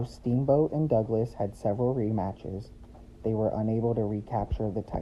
Steamboat and Douglas had several rematches, they were unable to recapture the